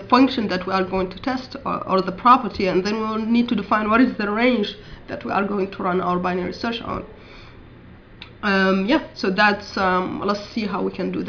function that we are going to test or, or the property, and then we'll need to define what is the range that we are going to run our binary search on. Um, yeah, so that's, um, let's see how we can do